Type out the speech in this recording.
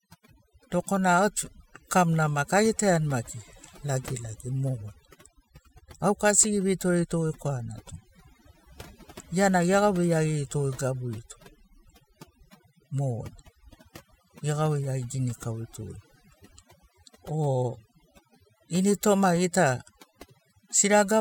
dokona outcome maki agitaiani lagilagi mogoni gauka asi gevitorito korana tu giana egauvei iagirito gaburi tu mogoni egauveiagi ginikaurito goi o ini toma gita siraga